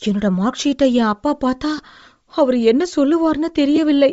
என்னோட மார்க்க்ஷீட்டை என் அப்பா பாத்தா, அவரு என்ன சொல்லுவார்னு தெரியவில்லை.